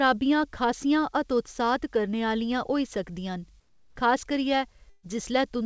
खराबियां खासियां हतोत्साहत करने आह्लियां होई सकदियां न, खास करियै जिसलै